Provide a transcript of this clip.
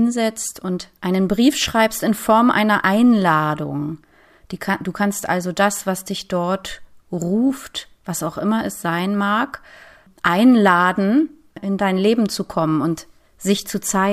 hinsetzt und einen Brief schreibst in Form einer Einladung. Kann, du kannst also das, was dich dort ruft, was auch immer es sein mag, einladen, in dein Leben zu kommen und sich zu zeigen.